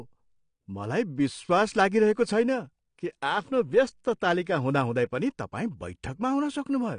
मलाई विश्वास लागिरहेको छैन कि आफ्नो व्यस्त तालिका हुँदाहुँदै पनि तपाईँ बैठकमा आउन सक्नुभयो!